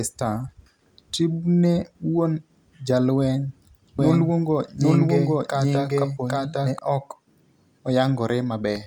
Star Tribune, wuon jalweny no luongo nyinge kata kapo ni ne ok oyangore maber.